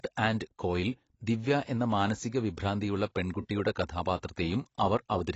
and Koil Divya എന്ന മാനസിക വിഭ്രാന്തിയുള്ള പെൺകുട്ടിയുടെ കഥാപാത്രത്തെയും അവർ